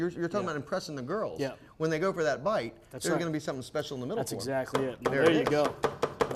you're talking yeah. about impressing the girls. Yeah. When they go for that bite, That's there's right. going to be something special in the middle. That's exactly them. it. there, there it you go.